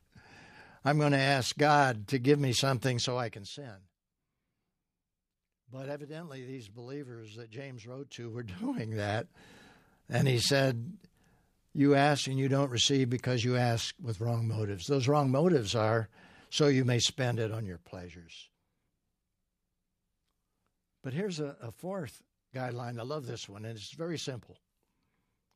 I'm going to ask God to give me something so I can sin. But evidently, these believers that James wrote to were doing that. And he said, You ask and you don't receive because you ask with wrong motives. Those wrong motives are so you may spend it on your pleasures. But here's a, a fourth guideline. I love this one, and it's very simple.